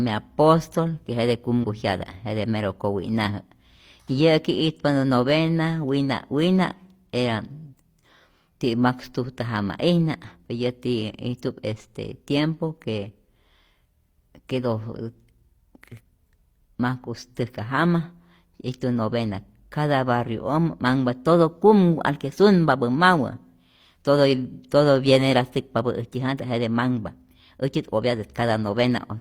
aposto, ke jete kumku jyata, jete mero kowi'najä, yäki itpana novena wina' wina' era ti' makstujta jama'ijna y yäti ijtu'p este tiempo ke ke do majkustäjka jama ijtu novena, cada barriu'ojmä manhpa toto kumku anhke sunpapä mawä, todo vieneratzäkpapä'i äjtyä janta jete manhpa, äjtyät opyatä cada novena,